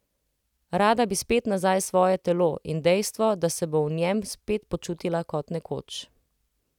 Rada bi spet nazaj svoje telo in dejstvo, da se bo v njem spet počutila kot nekoč.